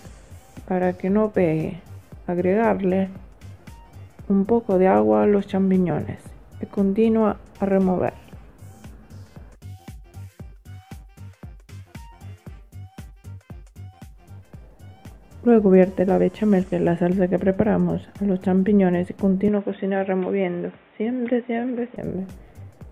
para que no pegue. Agregarle un poco de agua a los champiñones y continúa a remover. Luego vierte la bechamel, que es la salsa que preparamos, a los champiñones y continúa cocinar removiendo. Siempre, siempre, siempre.